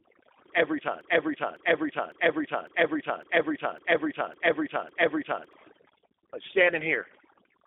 Every time. like standing here,